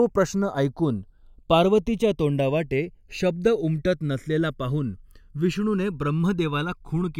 प्रश्न ऐकून पार्वतीच्या तोंडावाटे शब्द उमटत नसलेला पाहून विष्णूने ब्रह्मदेवाला खूण